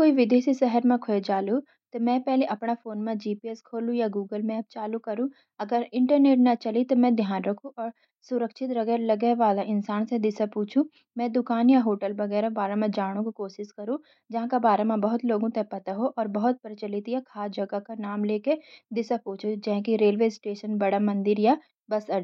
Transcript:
कोई विदेशी शहर में खो जालु, त मैं पैली आपणा फोन मॅ जीपीएस खोलु या गूगल मैप्स चालु करुँ। अगर इंटरनेट ना चाली, त मैं ध्यान रखु और सुरक्खित लगे वाला इंसान स’ दिशा पूछु। मै, दुकान, या होटल बगेरा मॅ जाणू क’ कोशिस करुँ, जहाँ का बारा मा बहुत लोगों ते पता हो। और बहुत, प्रचलित या खास जगह का नाम ले के दिशा पूछु, जैंकि रेलवे स्टेशन, बड़ा मंदिर, या बस